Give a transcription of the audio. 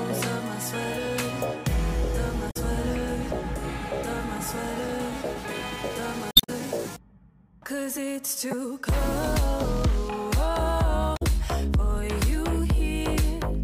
sweater Cause it's too cold